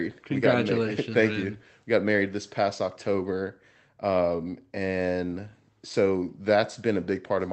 married. Congratulations! married. Thank man. you. We got married this past October, um, and so that's been a big part of